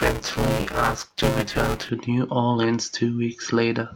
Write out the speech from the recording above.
asked to return to New Orleans two weeks later.